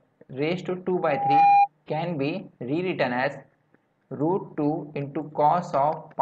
raised to 2 by 3 can be rewritten as root 2 into cos of